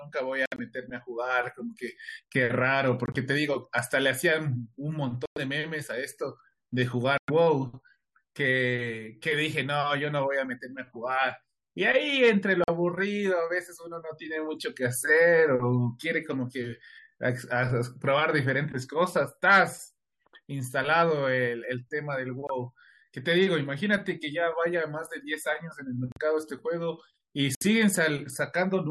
nunca voy a meterme a jugar, como que qué raro, porque te digo, hasta le hacían un montón de memes a esto de jugar WoW que, que dije, no, yo no voy a meterme a jugar. Y ahí entre lo aburrido, a veces uno no tiene mucho que hacer o quiere como que a- a- a probar diferentes cosas, estás instalado el, el tema del WoW. Que te digo, imagínate que ya vaya más de 10 años en el mercado este juego y siguen sal- sacando